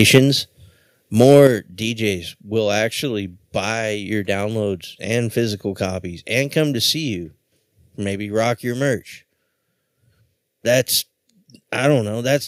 stations, more DJs will actually buy your downloads and physical copies and come to see you, maybe rock your merch. That's I don't know. That's